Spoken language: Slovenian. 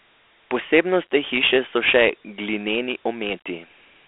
Posebnost te hiše so še glineni ometi.